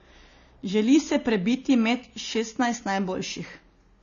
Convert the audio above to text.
Želi se prebiti med šestnajst najboljših.